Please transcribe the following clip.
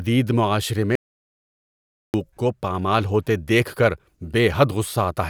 جدید معاشرے میں حقوق کو پامال ہوتے دیکھ کر بے حد غصہ آتا